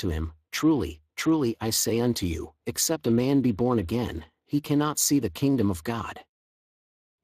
him, Truly, truly I say unto you, except a man be born again, he cannot see the kingdom of God.